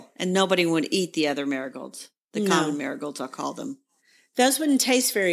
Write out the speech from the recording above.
and nobody would eat the other marigolds, the no. common marigolds, I'll call them. Those wouldn't taste very